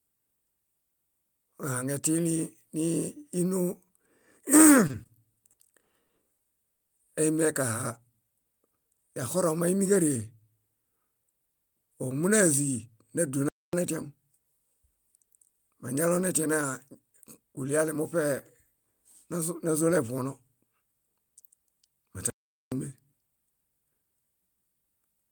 Ohaŋetiilĩ ni ínoo eimekaĥa. Yaxorõ máimiġaree, ómunazii nádu nalonetiam, mañalonetiam kulialemuṗe názoleḃuono mata náxuume.